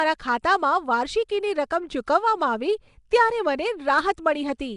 મારા ખાતામાં વાર્ષિકીની રકમ ચૂકવવામાં આવી, ત્યારે મને રાહત મળી હતી.